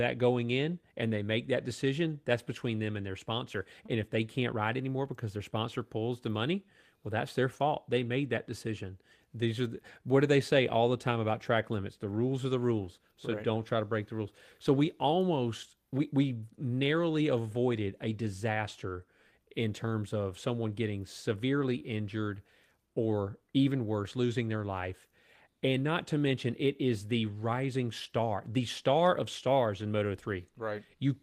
that going in and they make that decision, that's between them and their sponsor. And if they can't ride anymore because their sponsor pulls the money, well, that's their fault. They made that decision. These are the, what do they say all the time about track limits? The rules are the rules, so right. don't try to break the rules. So we almost we we narrowly avoided a disaster in terms of someone getting severely injured or even worse, losing their life. And not to mention, it is the rising star, the star of stars in Moto 3. Right. You